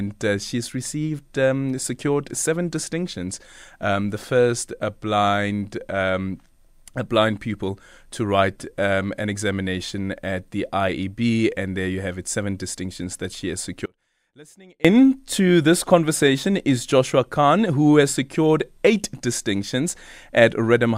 uh, she's received, um, secured seven distinctions. Um, the first, a blind. Um, a blind pupil to write um, an examination at the IEB, and there you have it seven distinctions that she has secured. in to this conversation is Joshua Kahn, who has secured eight distinctions at Reddam